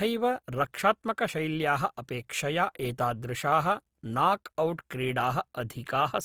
तथैव, रक्षात्मकशैल्याः अपेक्षया एतादृशाः नाक् औट् क्रीडाः अधिकाः